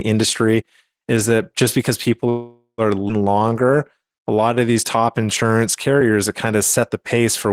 industry is that just because people are living longer, a lot of these top insurance carriers that kind of set the pace for